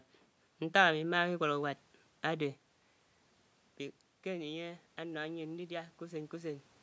nták ámi máhá iwád uwád ádè ké ányè ánnò mién ndidiá k'usè k'usèn